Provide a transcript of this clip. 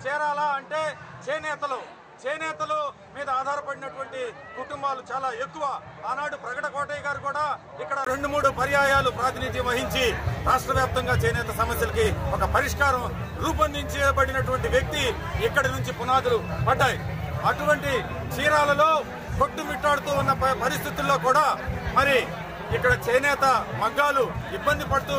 చీరాల అంటే చేనేతలు చేనేతలు మీద ఆధారపడినటువంటి కుటుంబాలు చాలా ఎక్కువ ఆనాడు ప్రగట కోటయ్య గారు కూడా ఇక్కడ రెండు మూడు పర్యాయాలు ప్రాతినిధ్యం వహించి రాష్ట్ర వ్యాప్తంగా చేనేత సమస్యలకి ఒక పరిష్కారం రూపొందించబడినటువంటి వ్యక్తి ఇక్కడి నుంచి పునాదులు పడ్డాయి అటువంటి చీరాలలో కొట్టుమిట్టాడుతూ ఉన్న పరిస్థితుల్లో కూడా మరి ఇక్కడ చేనేత మగ్గాలు ఇబ్బంది పడుతూ